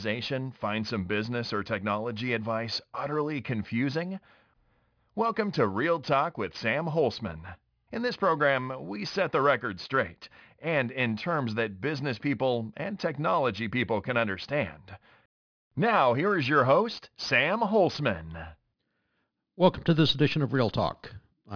organization find some business or technology advice utterly confusing? Welcome to Real Talk with Sam Holzman. In this program, we set the record straight and in terms that business people and technology people can understand. Now, here is your host, Sam Holzman. Welcome to this edition of Real Talk.